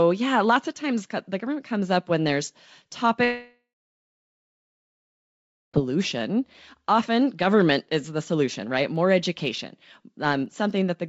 yeah, lots of times the government comes up when there's topics solution. Often, government is the solution, right? More education, um, something that the